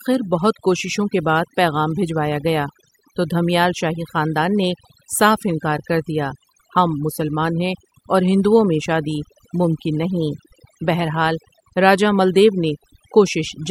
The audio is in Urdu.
بہت کوششوں کے بعد پیغام بھجوایا گیا تو دھمیال شاہی خاندان نے صاف انکار کر دیا ہم مسلمان ہیں اور ہندٶں میں شادی ممکن نہیں بہر حال راجہ ملدیو نے کوشش